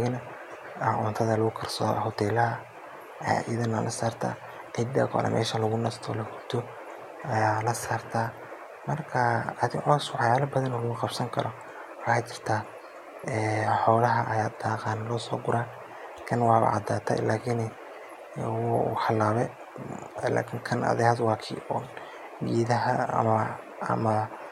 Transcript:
cuntadha lagu karsadha hotelaha ee ayidhana lasarta ee cida mesha lagunasta ee lahurda aya lasarta marka adhi cows wax yala badhan aya laguqabsani karo aya jirta ee xolaha aya daaqan aya losogura Kan wa cadada lakini oo wax halabi lakin Kan adhiga wa kii oo gedhaha ama